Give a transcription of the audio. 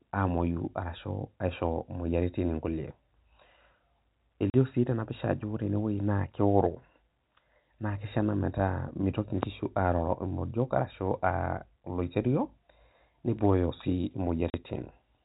amoyu ashu aisho moyiaritin nkulie ,elio sii tenapisha ajo ore enewueji na keoro, na kishaa pemeroro nkishu emodio ashu olooterio nibooyo sii moyiaritin.